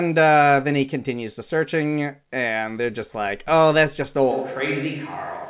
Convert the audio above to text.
uh, then he continues the searching, and they're just like, oh, that's just old crazy Carl.